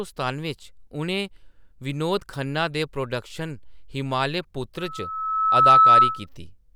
सतानुएं च, उʼनें विनोद खन्ना दे प्रोडक्शन हिमालय पुत्र च अदाकारी कीती।